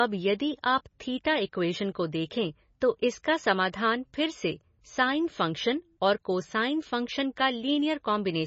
अब यदि आप थीटा इक्वेश़न को देखें तो इसका समाधान फिर से साइन फ़ंक्शन और कोसाइन फ़ंक्शन का लीनिअर कॉम्बिनेशन